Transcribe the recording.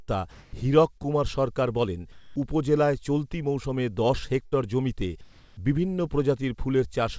হীরক কুমার সরকার বলেন, উপজেলায় চলতি মৌসুমে দশ হেক্টর জমিতে বিভিন্ন প্রজাতির ফুলের চাষ